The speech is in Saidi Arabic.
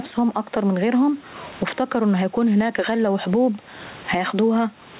نفسهم اكتر من غيرهم وافتكروا ان في هناك غلة وحبوب هياخدوها